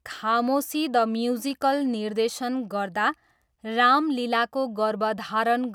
खामोशी the musical निर्देशन गर्दा राम लीलाको गर्भधारण